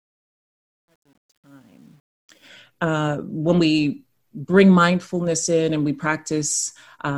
are in present time. Uh, when we bring mindfulness in and we practice